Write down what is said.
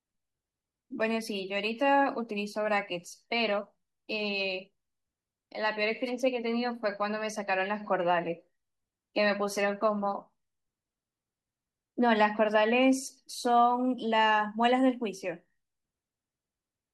Bueno, sí, yo ahorita utilizo brackets, pero eh, la peor experiencia que he tenido fue cuando me sacaron las cordales, que me pusieron como, no, las cordales son las muelas del juicio,